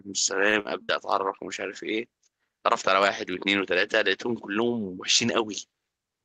وعليكم السلام ابدا اتعرف ومش عارف ايه اتعرفت على واحد واثنين وثلاثه لقيتهم كلهم وحشين قوي